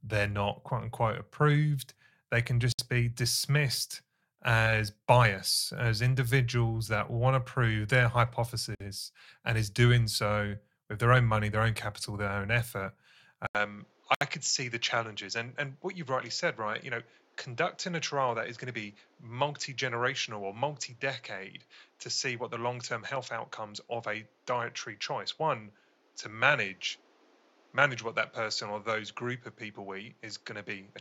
they're not quote unquote approved. They can just be dismissed as bias, as individuals that want to prove their hypothesis and is doing so with their own money, their own capital, their own effort. Um, I could see the challenges, and and what you've rightly said, right? You know, conducting a trial that is going to be multi generational or multi decade to see what the long term health outcomes of a dietary choice. One to manage manage what that person or those group of people eat is going to be a